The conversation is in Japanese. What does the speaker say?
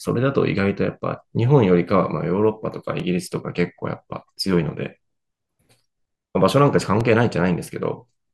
それだと意外とやっぱ日本よりかは、まあ、ヨーロッパとかイギリスとか結構やっぱ強いので、まあ場所なんか関係ないんじゃないんですけど、